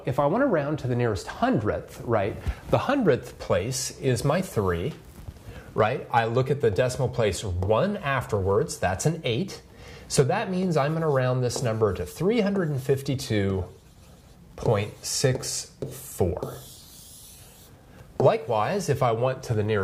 if I want to round to the nearest hundredth, right, the hundredth place is my 3, right? I look at the decimal place 1 afterwards, that's an 8. So that means I'm going to round this number to 352.64. Likewise, if I want to the nearest